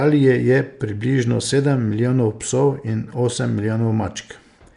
Italiji je približno sedem milijonov psov in osem milijonov mačk.